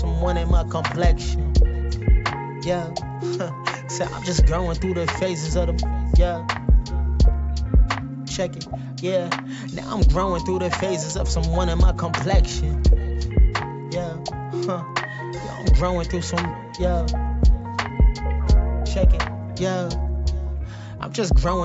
someone in my complexion. Yeah said, I'm just going through the phases of the. Yeah. Check it. Yeah. Now I'm growing through the phases of someone in my complexion. Yeah. Huh. Yeah, I'm growing through some. Yeah. Check it. Yeah. I'm just growing